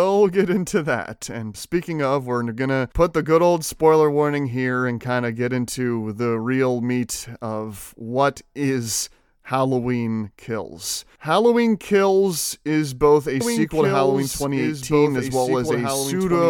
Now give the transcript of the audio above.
We'll get into that. And speaking of, we're gonna put the good old spoiler warning here and kind of get into the real meat of what is Halloween Kills. Halloween Kills is both a sequel to Halloween 2018 as well as a pseudo